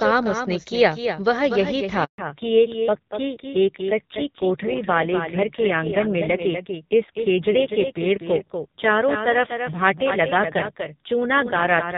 जो काम उसने किया, वह यही था, कि एक पक्की एक कच्ची कोठरी वाले घर के आंगन में लगे, इस खेजड़े के पेड़ को, चारों तरफ़ भाटे लगाकर, चूना गारा